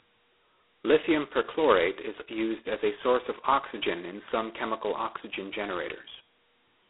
Lithium perchlorate is used as a source of oxygen in some chemical oxygen generators.